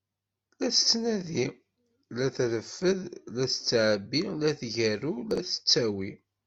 La tettnadi, la treffed, la tettɛebbi, la tgerrew, la tettawi.